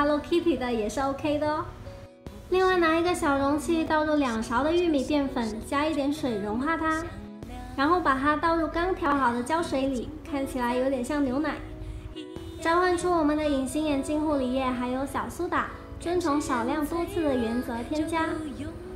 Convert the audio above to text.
Hello Kitty 的也是 OK 的哦。另外拿一个小容器倒入两勺的玉米淀粉，加一点水融化它，然后把它倒入刚调好的胶水里，看起来有点像牛奶。交换出我们的隐形眼镜护理液，还有小苏打，遵从少量多次的原则添加。